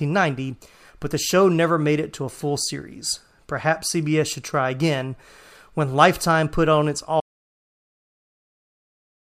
1990, but the show never made it to a full series. Perhaps CBS should try again when Lifetime put on its all